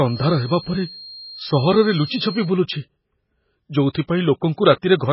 ଅନ୍ଧାର ହେବା ପରେ ସହରରେ ଲୁଚି ଛପି ବୁଲୁଛି, ଯୋଉଥିପାଇଁ ଲୋକଙ୍କୁ ରାତିରେ